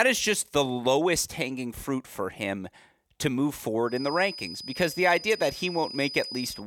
that is just the lowest hanging fruit for him to move forward in the rankings because the idea that he won't make at least